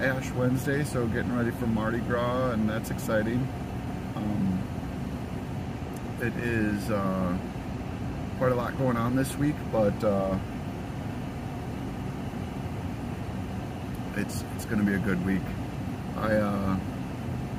Ash Wednesday, so getting ready for Mardi Gras, and that's exciting. Um, it is... Uh, quite a lot going on this week, but uh, it's it's going to be a good week. I uh,